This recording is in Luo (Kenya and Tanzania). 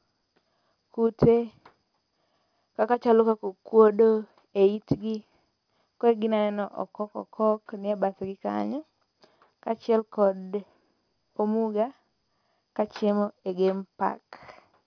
kute, machalo kaka okuodo e itgi koro gineno okok okok nie bathgi kanyo kachiel kod omuga ka chiemo e game park